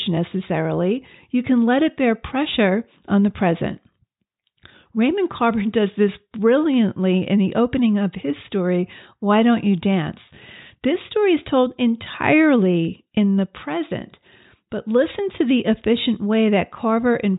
necessarily. You can let it bear pressure on the present. Raymond Carver does this brilliantly in the opening of his story, Why Don't You Dance? This story is told entirely in the present, but listen to the efficient way that Carver